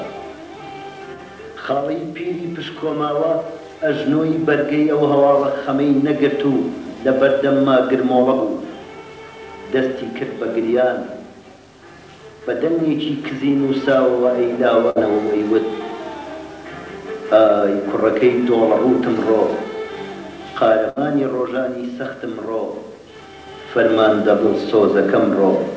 خاڵی پیری پشکۆماوە ئەژنۆی بەرگەی ئەو هەواڵە خەمەی نەگرت و لە بەردەمما گرمۆڵە بوو دەستی کرد بە گریان بە دەنگێکی کزین و ساوەوە ئەیداوانەوە وەیوت ئای کوڕەکەی دۆڵەوتم ڕۆ قارەمانی ڕۆژانی سەختم ڕۆ فەرمان دەبڵ سۆزەکەم ڕۆ